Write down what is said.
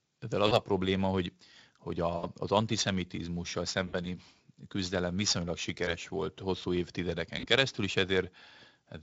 ezzel az probléma, hogy, hogy a, az antiszemitizmussal szembeni küzdelem viszonylag sikeres volt hosszú évtizedeken keresztül, és ezért, ezért